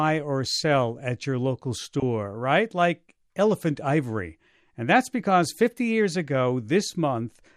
buy or sell at your local store, right? Like elephant ivory. And that's because 50 years ago, this month,